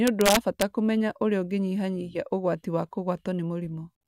ũndũ wa bata kũmenya ũrĩa ũngĩnyihanyihia ũgwati wa kũgwatwo nĩ mũrimũ.